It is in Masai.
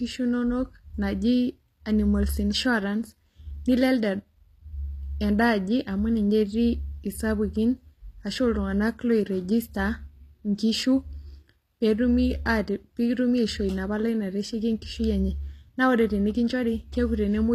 onkishu inonok naji animals insurance, nilo elde enda aji amu ninye etii isapukin, ashu iltung'anak loirejesta inkishu, petumi pikitumi aishoo inapalai naitasheki enkishui enye. Na ore tenikinchori, keeku tenemoyu